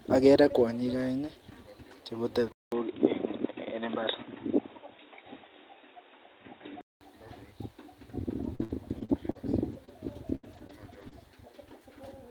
agere kwonyik aeng che putei tuguk eng mbar